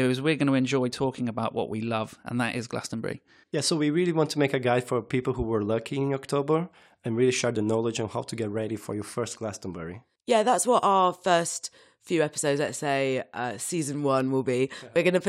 do is we're going to enjoy talking about what we love, and that is Glastonbury. Yeah. So we really want to make a guide for people who were lucky in October and really share the knowledge on how to get ready for your first Glastonbury yeah, that's what our first few episodes, let's say uh, season one will be. We're going to put